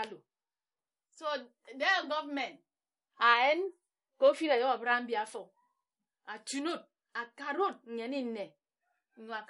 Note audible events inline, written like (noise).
n ka kpo fon value (unintelligible) so (unintelligible) a yen ofiraeyo obhǝre ambi afo. Atuni wut, a kare wut nnyen i nne nyo a